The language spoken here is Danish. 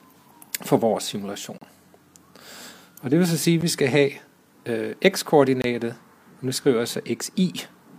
for vores simulation. Og det vil så sige, at vi skal have øh, x-koordinatet, nu skriver jeg så xi,